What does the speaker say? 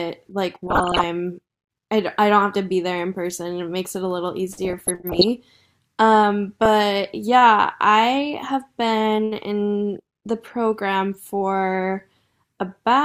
it like while I'm, I, d- I don't have to be there in person. It makes it a little easier for me. Um, but yeah, I have been in the program for